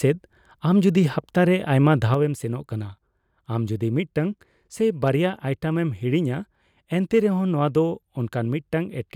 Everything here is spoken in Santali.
ᱥᱮᱫ, ᱟᱢ ᱡᱩᱫᱤ ᱦᱟᱯᱛᱟ ᱨᱮ ᱟᱭᱢᱟ ᱫᱷᱟᱣ ᱮᱢ ᱥᱮᱱᱚᱜ ᱠᱟᱱᱟ, ᱟᱢ ᱡᱩᱫᱤ ᱢᱤᱫ ᱴᱟᱝ ᱥᱮ ᱵᱟᱨᱭᱟ ᱟᱭᱴᱮᱹᱢ ᱮᱢ ᱦᱤᱲᱤᱧᱼᱟ ᱮᱱᱛᱮᱨᱮᱦᱚᱸ ᱱᱚᱣᱟ ᱫᱚ ᱚᱱᱠᱟᱱ ᱢᱤᱫᱴᱟᱜ ᱮᱴᱠᱮ